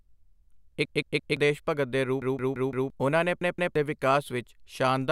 ਇੱਕ ਸੱਚੇ ਦੇਸ਼ਭਗਤ ਦੇ ਰੂਪ ਵਿੱਚ, ਉਨ੍ਹਾਂ ਨੇ ਭਾਰਤ ਦੇ ਵਿਕਾਸ ਵਿੱਚ ਸ਼ਾਨਦਾਰ